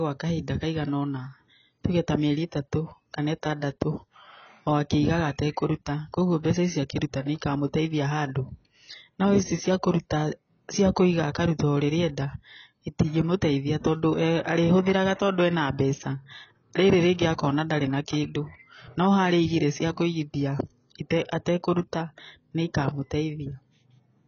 kahinda kaigana ona, tuge ta mĩeri ĩtatũ, kana ĩtandatũ, oakĩigaga etekũruta. Koguo mbeca icio akĩruta nĩikamũteithia handũ. No ici cia kũruta, cia kũiga akaruta orĩrĩa enda, itingĩmũteithia tondũ arĩhũthĩraga tondũ ena mbeca, rĩrĩ rĩngĩ akona ndarĩ na kĩndũ. No harĩa aigire cia kũigithia atarĩ na kũruta, nĩ ikamũteithia.